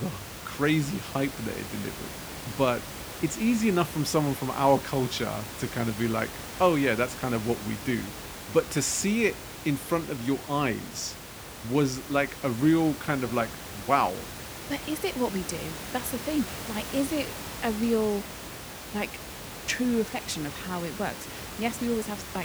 crazy hype that it delivered, but it's easy enough from someone from our culture to kind of be like, oh yeah, that's kind of what we do. But to see it in front of your eyes was like a real kind of like, wow. But is it what we do? That's the thing. Like, is it a real, like, true reflection of how it works? Yes, we always have